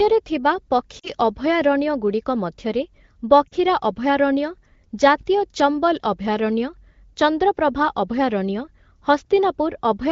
ଥିବା ପକ୍ଷୀ ଅଭୟାରଣ୍ୟଗୁଡ଼ିକ ମଧ୍ୟରେ ବଖିରା ଅଭୟାରଣ୍ୟ, ଜାତୀୟ ଚମ୍ବଲ ଅଭୟାରଣ୍ୟ, ଚନ୍ଦ୍ରପ୍ରଭା ଅଭୟାରଣ୍ୟ, ହସ୍ତିନାପୁର